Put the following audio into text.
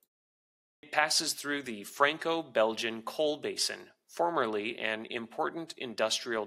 It passes through the Franco-Belgian coal basin, formerly an important industrial